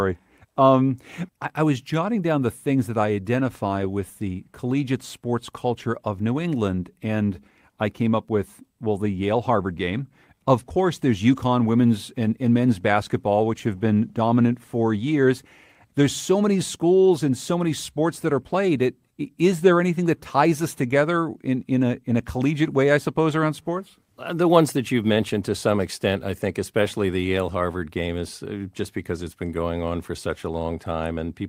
Um, I, I, was jotting down the things that I identify with the collegiate sports culture of New England and. I came up with, well, the Yale Harvard game. Of course, there's UConn women's and, and men's basketball, which have been dominant for years. There's so many schools and so many sports that are played. It, is there anything that ties us together in, in, a, in a collegiate way, I suppose, around sports? Uh, the ones that you've mentioned to some extent, I think, especially the Yale Harvard game, is uh, just because it's been going on for such a long time, and people